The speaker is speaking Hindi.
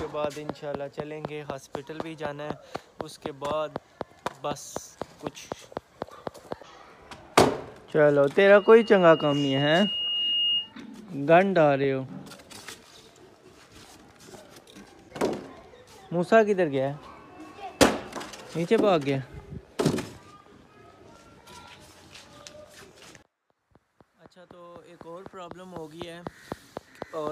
बाद इन चलेंगे हॉस्पिटल भी जाना है उसके बाद बस कुछ चलो तेरा कोई चंगा काम नहीं है गंड आ रहे हो मूसा किधर गया नीचे भाग गया अच्छा तो एक और प्रॉब्लम होगी है और